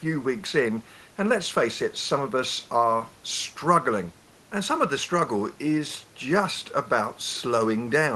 few weeks in, and let's face it, some of us are struggling. And some of the struggle is just about slowing down.